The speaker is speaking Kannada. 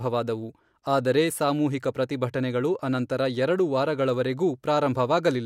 ಪ್ರಾರಂಭವಾದವು, ಆದರೆ ಸಾಮೂಹಿಕ ಪ್ರತಿಭಟನೆಗಳು ಅನಂತರ ಎರಡು ವಾರಗಳವರೆಗೂ ಪ್ರಾರಂಭವಾಗಲಿಲ್ಲ.